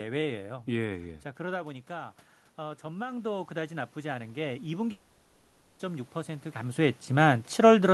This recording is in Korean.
내외예요. 예, 예. 자 그러다 보니까 어, 전망도 그다지 나쁘지 않은 게 2분기 16.6% 감소했지만 7월 들어서